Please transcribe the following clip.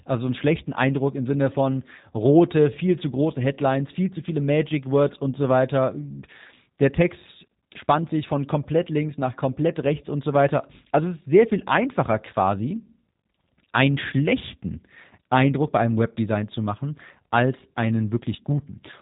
also so einen schlechten Eindruck im Sinne von rote, viel zu große Headlines, viel zu viele Magic Words und so weiter. Der Text spannt sich von komplett links nach komplett rechts und so weiter. Also es ist sehr viel einfacher quasi, einen schlechten Eindruck bei einem Webdesign zu machen, als einen wirklich guten.